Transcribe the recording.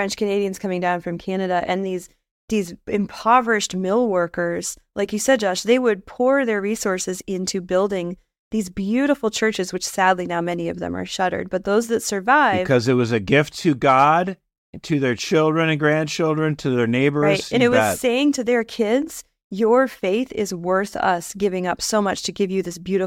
French Canadians coming down from Canada, and these these impoverished mill workers, like you said, Josh, they would pour their resources into building these beautiful churches, which sadly now many of them are shuttered. But those that survive. Because it was a gift to God, to their children and grandchildren, to their neighbors. Right. And it bet. was saying to their kids, your faith is worth us giving up so much to give you this beautiful